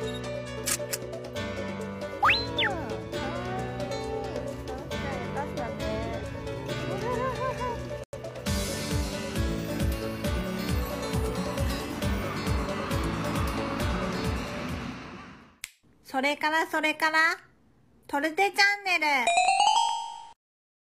それからそれから、トルテチャンネル。